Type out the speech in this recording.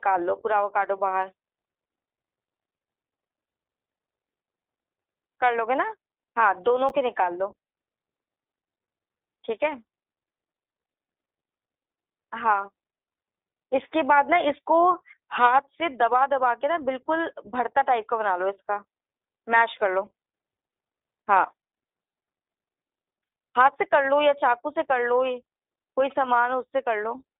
निकाल लो पूरा अवाकाडो बाहर कर लोगे ना हाँ दोनों के निकाल लो ठीक है हाँ इसके बाद ना इसको हाथ से दबा दबा के ना बिल्कुल भरता टाइप का बना लो इसका मैश कर लो हाँ हाथ से कर लो या चाकू से कर लो ये- कोई सामान हो उससे कर लो